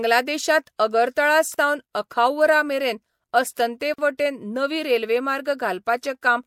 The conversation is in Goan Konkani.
बांगलादेशांत अगरतळा सावन अखाउरा मेरेन अस्तंतेवटेन नवी रेल्वे मार्ग घालपाचें काम